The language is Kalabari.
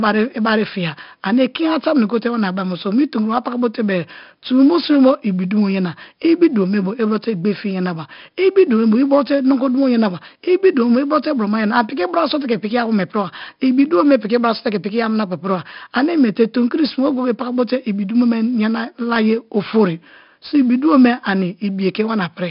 i bari fiya ane kiniyana tamuno go te wana bai mineso mi tomi kiri wa paka bote be sime bo sime ibi dumo yana ibi dumo me bo ibrote ghe fiye yanaba ibi dumo me bo i brote nogo dumo yanaba ibi dumo me bo i brote broma yanaba ani piki brasua te ke iyawome piriba, ibi dumo me so piki brasua te ke iyaminapu piriba ane miete tomi kiri sime bo goyengoye paka bote ibidumo me yana laye ofori so ibi dumo me ani ibiye ke wana pirie,